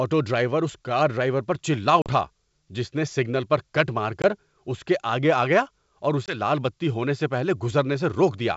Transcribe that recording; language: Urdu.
آٹو ڈرائیور اس کار ڈرائیور پر چلا اٹھا جس نے سگنل پر کٹ مار کر اس کے آگے آ گیا اور اسے لال بتی ہونے سے پہلے گزرنے سے روک دیا۔